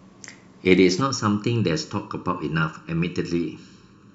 it is not something that's talked about enough admittedly